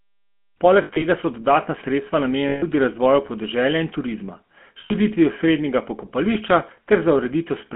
Poleg tega so dodatna sredstva namenjena tudi razvoju podeželja in turizma, širitvi osrednjega pokopališča ter za ureditev